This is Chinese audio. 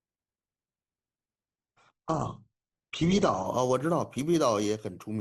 啊，皮皮岛啊，我知道皮皮岛也很出